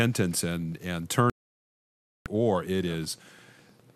repentance and and turning or it is